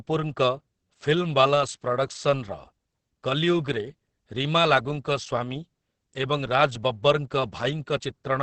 କପୁରଙ୍କ 'ଫିଲ୍ମୱାଲାସ୍ ପ୍ରଡକ୍ସନ୍'ର 'କଲିୟୁଗ୍'ରେ ରୀମା ଲାଗୂଙ୍କ ସ୍ୱାମୀ ଏବଂ ରାଜ୍ ବବ୍ବର୍‌ଙ୍କ ଭାଇଙ୍କ ଚିତ୍ରଣ